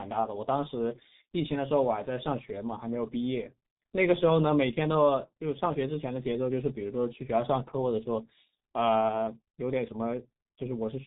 大的。我当时疫情的时候，我还在上学嘛，还没有毕业。那个时候呢，每天都就上学之前的节奏就是，比如说去学校上课，或者说呃，有点什么，就是我是